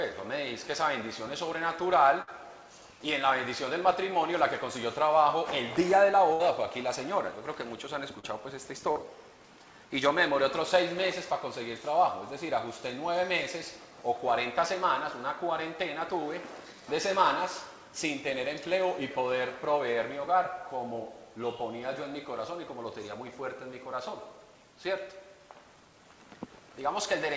pues, no me dices que esa bendición es sobrenatural y en la bendición del matrimonio, la que consiguió trabajo el día de la boda fue aquí la señora. Yo creo que muchos han escuchado, pues, esta historia. Y yo me demoré otros seis meses para conseguir trabajo, es decir, ajusté nueve meses o 40 semanas, una cuarentena tuve de semanas sin tener empleo y poder proveer mi hogar como lo ponía yo en mi corazón y como lo tenía muy fuerte en mi corazón, ¿cierto? Digamos que el